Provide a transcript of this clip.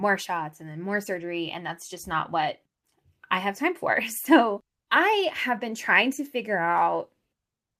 more shots and then more surgery. And that's just not what I have time for. So I have been trying to figure out